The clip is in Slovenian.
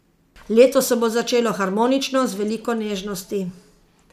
Leto se bo začelo harmonično, z veliko nežnosti.